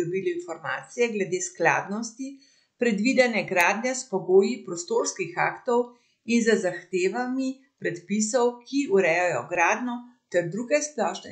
pridobili informacije glede skladnosti predvidene gradnje s pogoji prostorskih aktov in z zahtevami predpisov, ki urejajo gradnjo, ter druge splošne